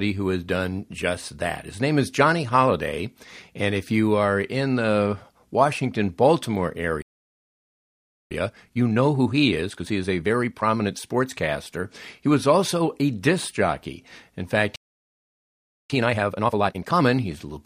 who has done just that. His name is Johnny Holliday. And if you are in the Washington, Baltimore area, you know who he is because he is a very prominent sportscaster. He was also a disc jockey. In fact, he and I have an awful lot in common. He's a little